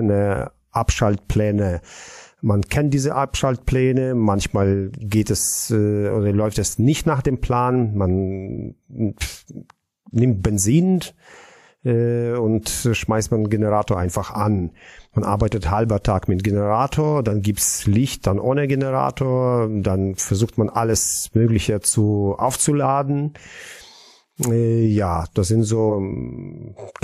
verschiedene Abschaltpläne man kennt diese Abschaltpläne, manchmal geht es äh, oder läuft es nicht nach dem Plan, man pff, nimmt Benzin äh, und schmeißt man Generator einfach an. Man arbeitet halber Tag mit Generator, dann gibt's Licht, dann ohne Generator, dann versucht man alles Mögliche zu aufzuladen äh, ja, das sind so ähm,